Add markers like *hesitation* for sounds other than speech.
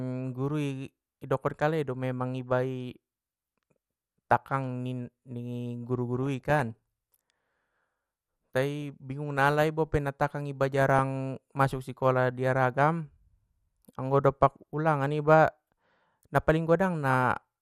gurui! Idokon kalai do memang ibai *hesitation* tanggang nin- ning guru gurui kan?, tai binggung na alai bope na tanggang iba jarang masuk sikola nairagam anggo dompak ulangan iba, na paling godangna